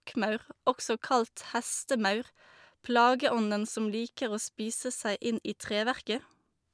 stokkmaur, også kalt hestemaur, plageånden som liker å spise seg inn i treverket?